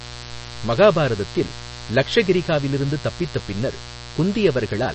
மகாபாரதத்தில், லக்ஷகிரிஹாவிலிருந்து தப்பித்த பின்னர் குந்தி அவர்களால்